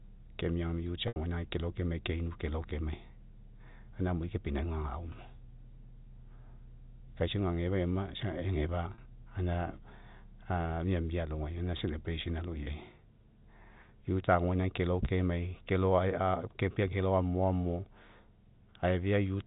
agoa ina kelao kemai, keinu kelao kemai. Gaina amui kepinauga agama, kaisa gagefa eoma, isa age gefa, gaina miamia alogai. Gaina aloiai, agoainaegai kelao kemai, kelao kepea kelao, amoama, aivea